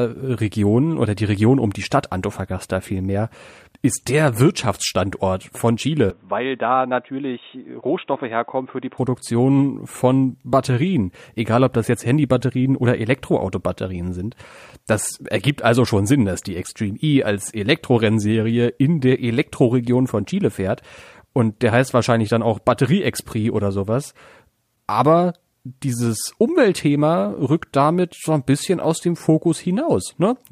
Antofagasta-Region oder die Region um die Stadt Antofagasta vielmehr ist der Wirtschaftsstandort von Chile, weil da natürlich Rohstoffe herkommen für die Produktion von Batterien, egal ob das jetzt Handybatterien oder Elektroautobatterien sind. Das ergibt also schon Sinn, dass die Extreme E als Elektrorennserie in der Elektroregion von Chile fährt und der heißt wahrscheinlich dann auch Batterie-Expri oder sowas aber dieses Umweltthema rückt damit so ein bisschen aus dem Fokus hinaus. Ne?